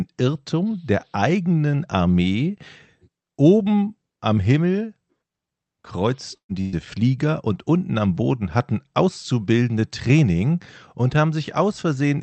Irrtum der eigenen Armee. Oben am Himmel kreuzten diese Flieger und unten am Boden hatten Auszubildende Training und haben sich aus Versehen